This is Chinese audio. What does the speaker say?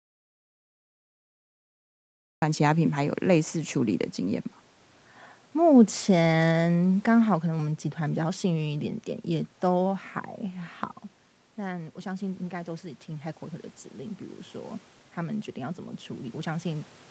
其团其他品牌有类似处理的经验吗？目前刚好可能我们集团比较幸运一点点，也都还好。但我相信应该都是听 h e a d q u a r t e r 的指令，比如说他们决定要怎么处理，我相信